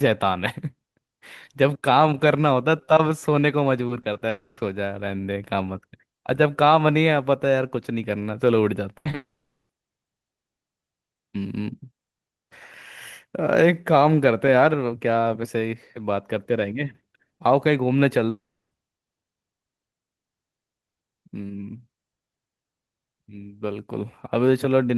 शैतान है जब काम करना होता तब सोने को मजबूर करता सो जा रहने दे काम मत कर और जब काम नहीं है पता है यार कुछ नहीं करना चलो उठ जाते हैं हम्म, आ, एक काम करते हैं यार क्या वैसे ही बात करते रहेंगे आओ कहीं घूमने चलते हम्म, हम्म, बिल्कुल अभी तो चलो